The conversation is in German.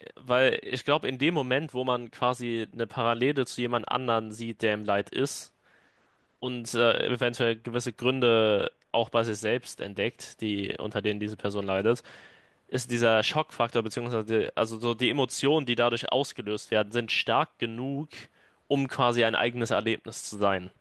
weil ich glaube, in dem Moment, wo man quasi eine Parallele zu jemand anderen sieht, der im Leid ist und äh, eventuell gewisse Gründe auch bei sich selbst entdeckt, die unter denen diese Person leidet, ist dieser Schockfaktor beziehungsweise die, also so die Emotionen, die dadurch ausgelöst werden, sind stark genug, um quasi ein eigenes Erlebnis zu sein.